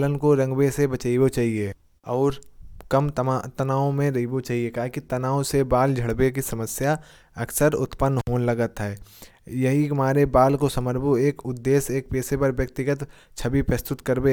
को रंगवे से चाहिए और कम तनाव में रीबू चाहिए। क्या है कि तनाव से बाल झड़पन की समस्या अक्सर उत्पन्न होने लगत है। यही हमारे बाल को समर्पण एक उद्देश्य एक पेशेवर व्यक्तिगत छवि प्रस्तुत कर वे